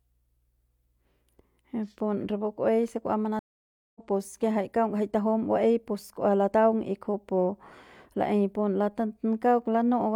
Pun rapu ku'uei se kua manantsjau pus kiajai kaung jai tajum baei pus kua lataung y kujupu laeiñ pun